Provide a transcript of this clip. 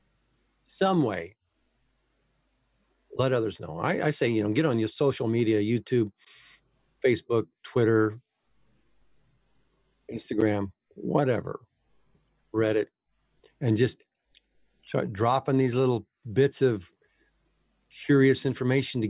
some way, let others know. I, I say, you know, get on your social media, YouTube, Facebook, Twitter, Instagram, whatever, Reddit, and just start dropping these little bits of curious information to